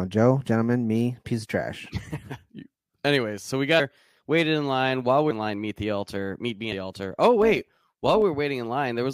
Joe, gentleman, me, piece of trash. Anyways, so we got there, waited in line. While we in line, meet the altar, meet me the altar. Oh, wait. While we were waiting in line, there was